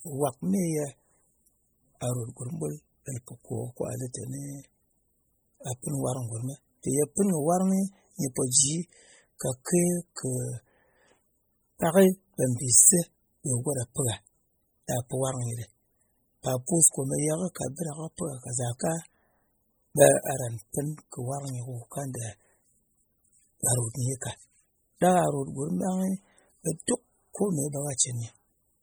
wàk meye gha ròt gurm ɓul ɗel pò kò kwa lɨ teni gha pɨn warng ngurmɨ. Mpì ye pɨn kɨ warng nyɨ pò ji kake kɨ, pakgɨ ɓe mbìse ɗo go ɗa pɨ gha ɗa pɨ warng nyɨ ɗɨ. Par pus ko ye kɨ ka bɨ ɗa ko kɨ pɨ gha zaka, ɓe gha kàran pin kɨ warng nyɨ ko kanda a rot nyi ka. Ɗang gha rot gurm ɓangnɨ, ɓe kome ɓe gha cɨn nyɨ.